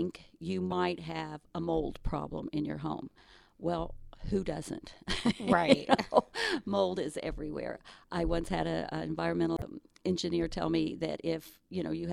you might have a mold problem in your home. Well, who doesn't? Right. you know, mold is everywhere. I once had an environmental um, engineer tell me that if you know you